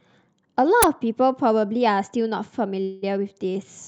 a lot of people probably are still not familiar with this